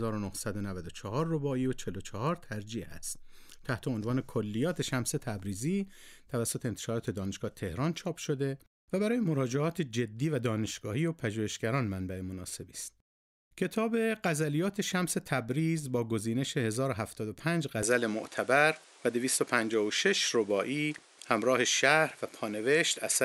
1994 ربایی و 44 ترجیح است تحت عنوان کلیات شمس تبریزی توسط انتشارات دانشگاه تهران چاپ شده و برای مراجعات جدی و دانشگاهی و پژوهشگران منبع مناسبی است کتاب غزلیات شمس تبریز با گزینش 1075 غزل معتبر و 256 ربایی همراه شهر و پانوشت اثر